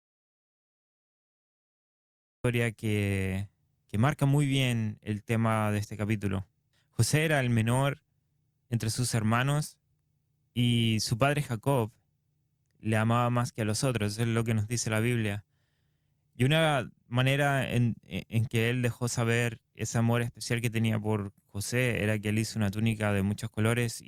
historia que, marca muy bien el tema de este capítulo. José era el menor entre sus hermanos y su padre Jacob le amaba más que a los otros, es lo que nos dice la Biblia. Y una manera en, en, que él dejó saber ese amor especial que tenía por José era que él hizo una túnica de muchos colores